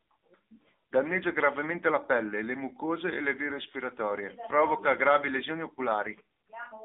Danneggia gravemente la pelle, le mucose e le vie respiratorie; provoca gravi lesioni oculari.